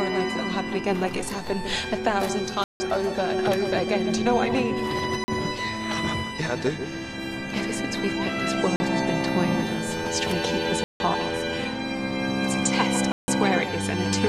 and like it'll happen again. Like it's happened a thousand times over and over again. Do you know what I mean? Yeah, I do. Ever since we've met, this world has been toying with us. It's trying to keep us apart and the two